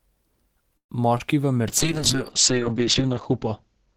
Moški v mercedesu se je obesil na hupo.